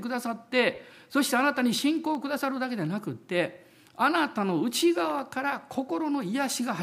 くださってそしてあなたに信仰をくださるだけでなくってあなたの内側から心の癒しが